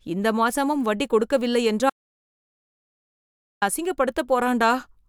இந்த மாசமும் வட்டி கொடுக்கவில்லை என்றால் என்ன, அசிங்கப்படுத்தப் போறான்டா.